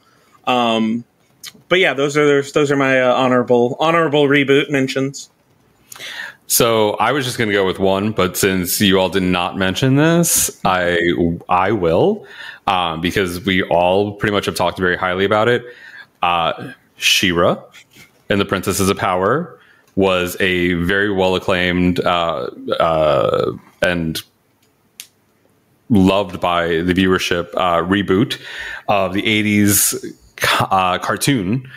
um, but yeah, those are those, those are my honorable honorable reboot mentions. So I was just going to go with one, but since you all did not mention this, mm. I I will, um, because we all pretty much have talked very highly about it. Uh, She-Ra and the Princesses of Power was a very well acclaimed uh, uh, and loved by the viewership uh, reboot of the '80s uh, cartoon.